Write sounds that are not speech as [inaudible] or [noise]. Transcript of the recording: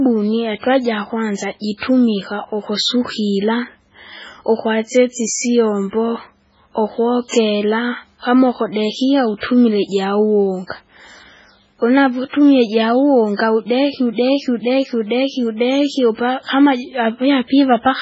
isabuni hatua jakwanza jitumika ukusukira, ukwatsisa isyombo, [noise] ukogela, kama ukudekia utumila ijawuunga. [noise] Unavo utumia ijawunga udeki udeki udeki udeki udekie upa kama juja apia piva pakavu